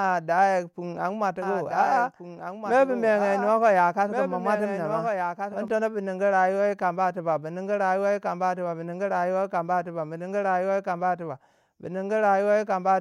a pun mo an mwatgu. Aa mere bu menga yi noi kam ya kasgu kin ma mwatmin ma don tono bi ningu rayuwa yi kama tiba bu ningu rayuwa yi kama tiba ma ningu rayuwa yi kama tiba bu ningu rayuwa yi kama tiba bu ningu rayuwa yi kama